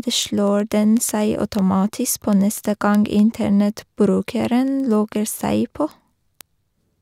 slår den seg automatisk på neste gang internettbrukeren logger seg på.